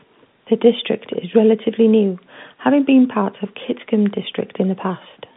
The district is relatively new, having been part of Kitgum District in the past.